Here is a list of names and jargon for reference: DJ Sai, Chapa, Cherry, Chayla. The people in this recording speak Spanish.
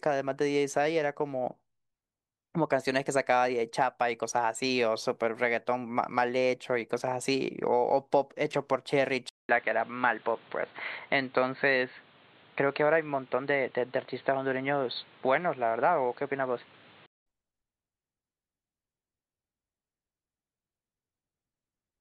además de DJ Sai, era como como canciones que sacaba de Chapa y cosas así, o super reggaetón ma- mal hecho y cosas así, o, o pop hecho por Cherry y Chayla, que era mal pop, pues. Entonces, creo que ahora hay un montón de, de, de artistas hondureños buenos, la verdad, ¿o qué opinas vos?